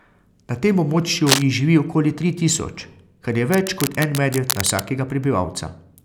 Na tem območju jih živi okoli tri tisoč, kar je več kot en medved na vsakega prebivalca.